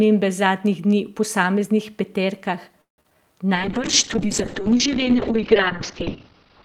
zadnjih dni v posameznih peterkah, najbrž tudi zato ni želene uigranosti?